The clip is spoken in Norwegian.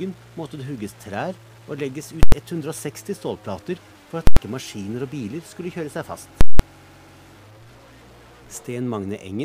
måtte det hugges trær og legges ut 160 stålplater for at ikke maskiner og biler skulle kjøre seg fast. Sten Magne Engen,